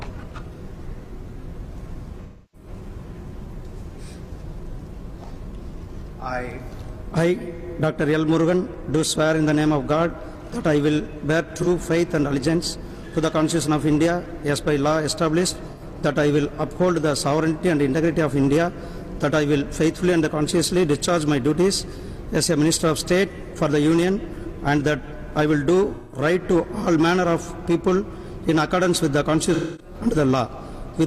I, I, Dr. L. Murugan, do swear in the name of God that I will bear true faith and allegiance to the Constitution of India as by law established, that I will uphold the sovereignty and integrity of India, that I will faithfully and conscientiously discharge my duties as a Minister of State for the Union, and that I will do right to all manner of people in accordance with the Constitution and the law,